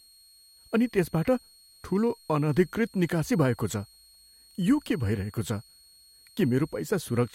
अनि त्यसबाट ठुलो, अनधिकृत निकासी भएको छ। यो के भइरहेको छ? के मेरो पैसा सुरक्षित